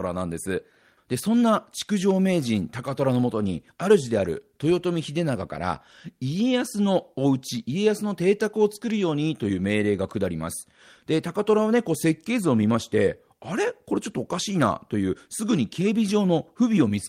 虎なんです。で、そんな築城名人高虎のもとに、主である豊臣秀長から、家康のお家、家康の邸宅を作るようにという命令が下ります。で、高虎はね、こう設計図を見まして、あれこれちょっとおかしいなという、すぐに警備上の不備を見つ